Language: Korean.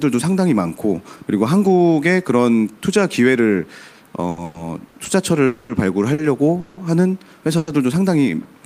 상당히 많고 그리고 한국의 그런 투자 기회를 어, 투자처를 발굴하려고 하는 회사들도 상당히